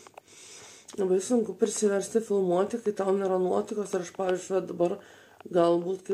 labai sunku prisiversti filmuoti, kai tau nėra nuotikos ir aš, pavyzdžiui, dabar galbūt